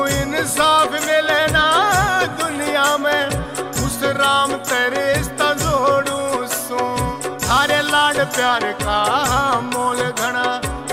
तेरे रिश्ता जोड़ू थारे लाड प्यार का मोल घना